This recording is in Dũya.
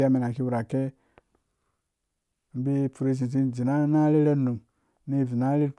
vi furi zi na rherhuunum ni zi na